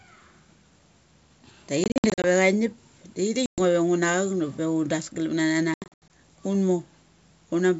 Talthik da chare cha ngip, da i thik ngua ve ngu na achauk ma upe un das glum na na nana. Un mor una